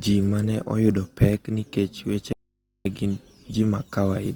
‘Ji ma ne oyudo pek nikech wechego gin ji ma kawaida.